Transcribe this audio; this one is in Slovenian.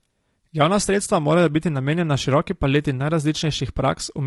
Javna sredstva morajo biti namenjena široki paleti najrazličnejših praks